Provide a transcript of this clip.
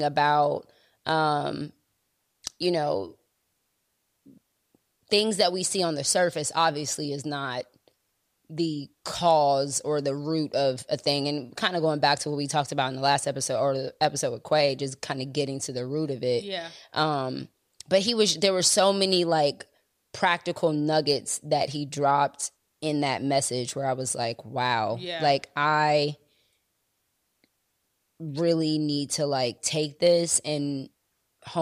about um you know things that we see on the surface obviously is not the cause or the root of a thing and kind of going back to what we talked about in the last episode or the episode with Quay just kind of getting to the root of it. Yeah. Um but he was there were so many like practical nuggets that he dropped in that message where I was like, wow, yeah. like I really need to like take this and hone